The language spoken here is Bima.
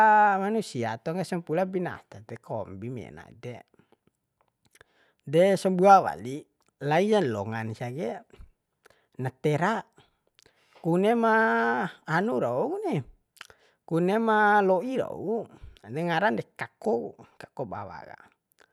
manusia atau ngga sampula binata de kombi mena ede de sabua wali laijan longan sia ke na tera kune ma hanu rauni kunema lo'i rau de ngaran de kakko kako bawa ka